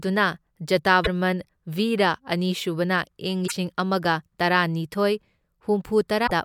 ꯖꯇꯚꯔꯃꯟ ꯚꯤꯔꯥ ꯑꯅꯤꯁꯨꯕꯅ ꯏꯪ ꯂꯤꯁꯤꯡ ꯑꯃꯒ ꯇꯔꯥꯅꯤꯊꯣꯢ ꯍꯨꯝꯐꯨꯇꯔꯥꯗ